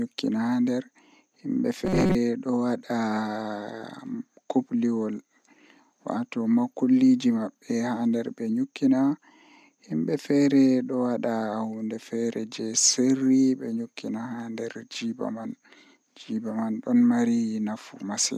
nder man suudu tarihi